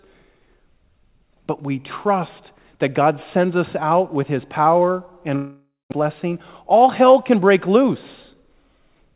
but we trust that God sends us out with his power and blessing, all hell can break loose.